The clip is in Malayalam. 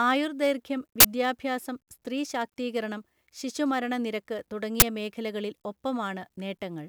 ആയുർദൈർഘ്യം വിദ്യാഭ്യാസം സ്ത്രീ ശാക്തീകരണം ശിശുമരണ നിരക്ക് തുടങ്ങിയ മേഖലകളിൽ ഒപ്പമാണ് നേട്ടങ്ങൾ